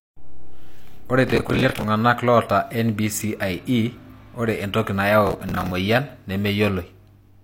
Ore tekulie tunganak lota NBCIE, ore entoki nayau ina moyian nemeyioloi.